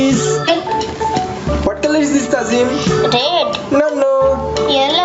this? What color is this, Tazim? Red. No, no. Yellow.